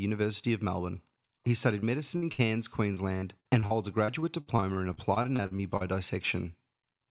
University of Melbourne. He studied medicine in Cairns, Queensland, and holds a graduate diploma in applied anatomy by dissection.